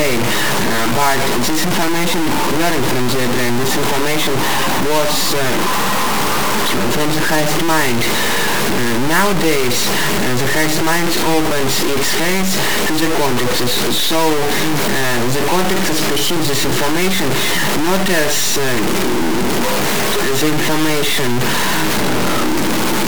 brain uh, but this information weren't from their brain this information was uh, from the highest mind uh, nowadays uh, the highest mind opens its face to the contactors so uh, the contactors perceive this information not as um, the information um,